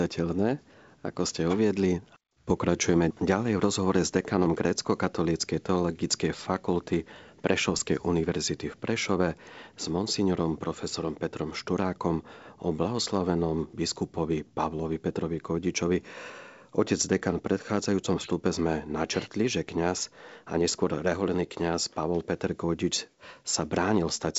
nevyspytateľné, ako ste uviedli, Pokračujeme ďalej v rozhovore s dekanom Grécko-katolíckej teologickej fakulty Prešovskej univerzity v Prešove s monsignorom profesorom Petrom Šturákom o blahoslavenom biskupovi Pavlovi Petrovi Kodičovi. Otec dekan v predchádzajúcom vstupe sme načrtli, že kňaz a neskôr reholený kňaz Pavol Peter Godič sa bránil stať